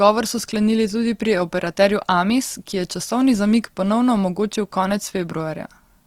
dogovor so sklenili tudi pri operaterju Amis, ki je časovni zamik ponovno omogočil konec februarja.